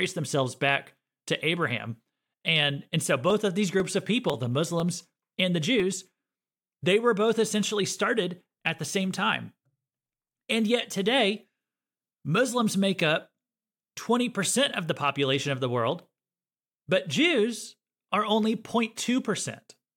trace themselves back to Abraham. And, and so both of these groups of people, the Muslims and the Jews, they were both essentially started at the same time. And yet today, Muslims make up 20% of the population of the world, but Jews are only 0.2%.